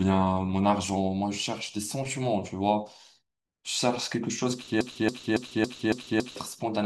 bien mon argent. Moi, je cherche des sentiments, tu vois. Je cherche quelque chose qui est être spontané